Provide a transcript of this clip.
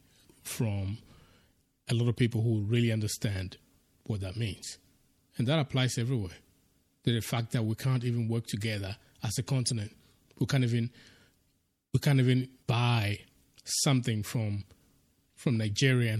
from a lot of people who really understand what that means. And that applies everywhere. To the fact that we can't even work together as a continent. We can't even we can't even buy something from from Nigeria and